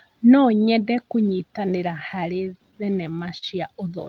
No nyende kũnyitanĩra harĩ thenema cia